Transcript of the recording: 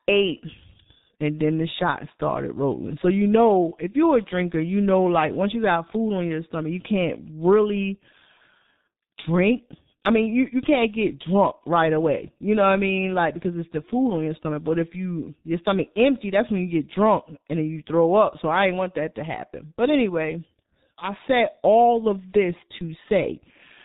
ate and then the shot started rolling. So you know, if you're a drinker, you know like once you got food on your stomach, you can't really drink. I mean, you, you can't get drunk right away. You know what I mean? Like because it's the food on your stomach. But if you your stomach empty, that's when you get drunk and then you throw up. So I didn't want that to happen. But anyway, I said all of this to say